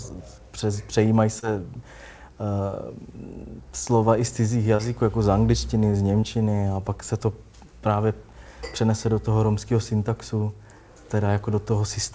přes, přejímají se uh, slova i z cizích jazyků, jako z angličtiny, z němčiny a pak se to právě přenese do toho romského syntaxu, teda jako do toho systému,